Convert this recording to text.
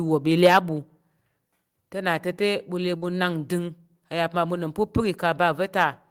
wop ile abu te na te ɓu le ɓu nak ndəng a ya pa uda̱m pa̱ u pak i ka̱ ɓa va̱ta